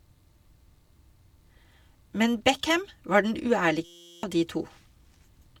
Men Beckham var den uærligste av de to.